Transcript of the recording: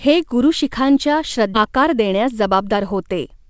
हे गुरु शिखांच्या श्रद्धांना आकार देण्यास जबाबदार होते.